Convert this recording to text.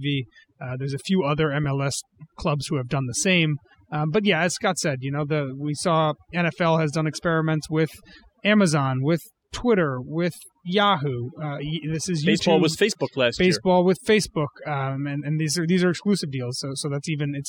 TV. Uh, there's a few other MLS clubs who have done the same. Um, but yeah, as Scott said, you know, the we saw NFL has done experiments with Amazon, with Twitter, with Yahoo. Uh, this is YouTube. baseball with Facebook last baseball year. Baseball with Facebook, um, and and these are these are exclusive deals. So so that's even it's